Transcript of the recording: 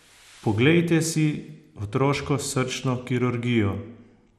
Poglejte si otroško srčno kirurgijo!